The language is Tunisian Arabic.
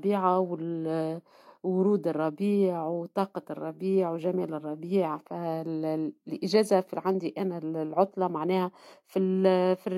بالطبيعة ، ورود الربيع ، طاقة الربيع ، وجمال الربيع ، فالاجازة تكون عندي أنا العطلة معناها في